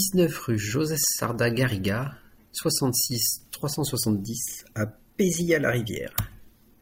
dix-neuf rue Joseph Sarda Garriga, soixante-six, trois cent soixante-dix à Pézilla-la-Rivière